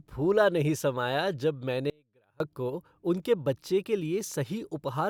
फूला नहीं समाया जब मैंने को उनके बच्चे के लिए सही उपहार